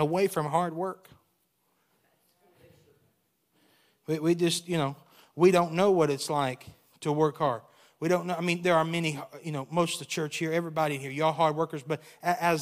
away from hard work. We, we just, you know, we don't know what it's like to work hard. We don't know. I mean, there are many, you know, most of the church here, everybody here, y'all hard workers, but as